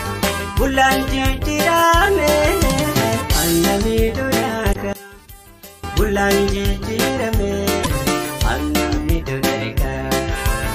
bullaan jijjiirame anna miidhuu arga bullaan jijjiirame anna miidhuu arga